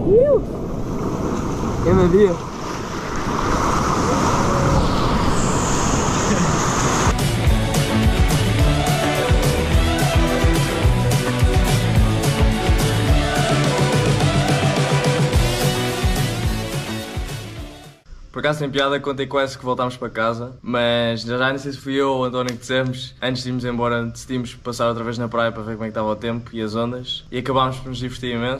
ali, ó. Por acaso sem piada, contei quase que voltámos para casa, mas já já não sei se fui eu ou o António que dissemos. Antes de irmos embora, decidimos passar outra vez na praia para ver como é que estava o tempo e as ondas. E acabámos por nos divertir imenso.